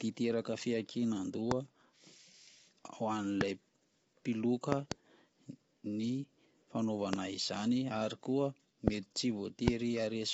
hiteraka fiakinan-doha ho any ilay mpiloka ny fanaovana izany ary koa mety tsy voatery aharesy